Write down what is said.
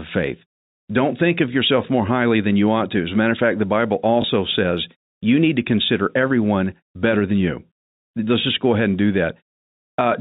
faith. Don't think of yourself more highly than you ought to. As a matter of fact, the Bible also says you need to consider everyone better than you. Let's just go ahead and do that. Uh,